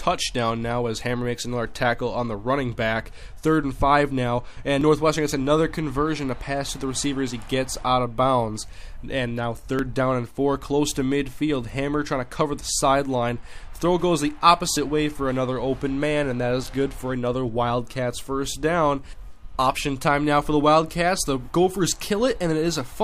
touchdown now as Hammer makes another tackle on the running back. Third and five now, and Northwestern gets another conversion, a pass to the receiver as he gets out of bounds. And now third down and four, close to midfield. Hammer trying to cover the sideline. Throw goes the opposite way for another open man, and that is good for another Wildcats first down. Option time now for the Wildcats. The Gophers kill it, and it is a